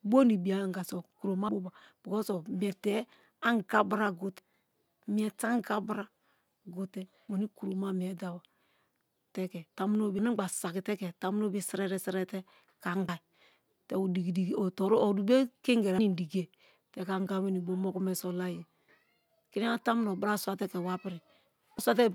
bona bona ibiya so kuroma boba because of mie te anga bra gote mie te anga bra gote weni kroma mie daba te ke tamunobe anim gba saki te ke tamunobe sirere sirere te angai te odigi-odigi oribe kinge ane i dikie te ke anga wenii bo moku me so laye kiniyana tamuno bra swa te ke wapiri swate ke